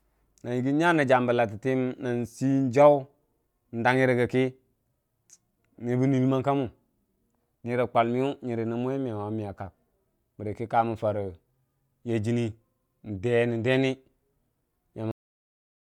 nan yəgin nyan ni jambə lattitəyən nai jaw ndangi rəgəkii mebən ni ləmmang ka mun nirə kwalmiyu nyərə nau wune mewu ba bərəkə kamən farə yai jini ndenən- deni.